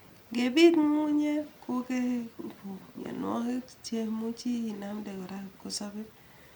Ngepiit ngungunyek kokekuu mianwokik chemuchi inamnde kora kipkosope